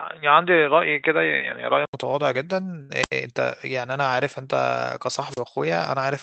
يعني عندي راي كده يعني راي متواضع جدا إيه إيه، انت يعني انا عارف انت كصاحبي واخويا انا عارف